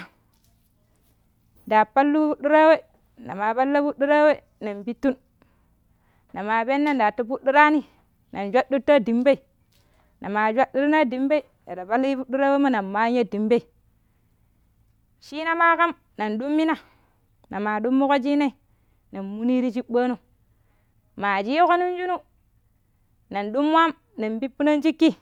nda pallu wu fuɗɗiraa we, ne maa palla wu fuɗɗiraa we, nen pittun, ne maa penna ndaatti fuɗɗirani nen shwaɗɗuttu ya dimba̱i ne maa shwaɗɗina ya dimba̱i, nera pallu wu fuɗɗuraa wemmo nen maan yadimba̱i ciina maa ƙan nen ɗummina ne maa ɗummuƙo ciinai, nen muni ti chiɓɓa̱a̱no̱ maa ciiƙo no̱ng shinu nen ɗummo̱ am nen pippina̱n shikki